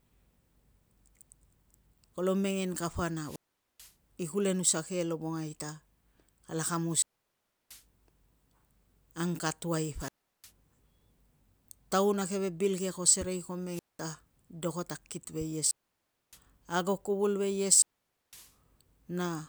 kolo mengen kapa na i nei kulenusa ke e lovongai ta kala kamus angatuai taun a keve bil ke ko serei ko ta dokot akit ve iesu, ago kuvul ve na